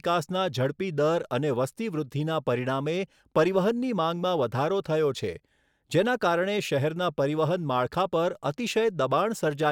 વિકાસના ઝડપી દર અને વસ્તી વૃદ્ધિના પરિણામે પરિવહનની માંગમાં વધારો થયો છે, જેના કારણે શહેરના પરિવહન માળખા પર અતિશય દબાણ સર્જાયું